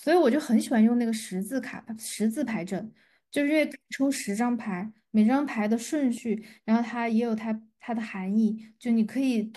所以我就很喜欢用那个十字卡、十字牌阵，就是因为可以抽十张牌，每张牌的顺序，然后它也有它它的含义，就你可以